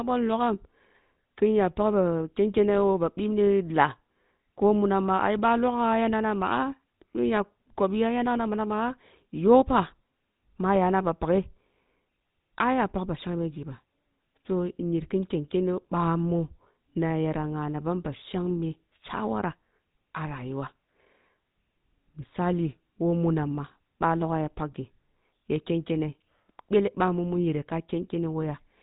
boh nlogham kin ken kene woh ba bibne lah ko munam ma ai bah logha yanana ah ъoh nya kobi yah ya nana mina ma yap ha ma yana ba paghe aya pak ba shangme ghi ba so nyer kin ken kene woh ъamu na ya ngha na bam ba shangme shawara ah rayuwa misal, woh munam ma ъah logha ya pag ghi ya kyon kene ъele bamun mun yere ka ken kene woh yah